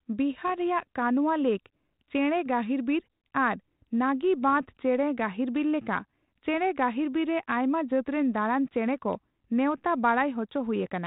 ᱵᱤᱦᱟᱨ ᱨᱮᱭᱟᱜ ᱠᱟᱱᱚᱣᱟ ᱞᱮᱠᱽ ᱪᱮᱬᱮ ᱜᱟᱹᱦᱤᱨᱵᱤᱨ ᱟᱨ ᱱᱟᱹᱜᱤ ᱵᱟᱸᱫᱷ ᱪᱮᱬᱮ ᱜᱟᱹᱦᱤᱨᱵᱤᱨ ᱞᱮᱠᱟ ᱪᱮᱬᱮ ᱜᱟᱹᱤᱨᱵᱤᱨ ᱨᱮ ᱟᱭᱢᱟ ᱡᱟᱹᱛᱨᱮᱱ ᱫᱟᱲᱟᱱ ᱪᱮᱬᱮ ᱠᱚ ᱱᱮᱣᱛᱟ ᱵᱟᱲᱟᱭ ᱦᱚᱪᱚ ᱦᱩᱭ ᱟᱠᱟᱱᱟ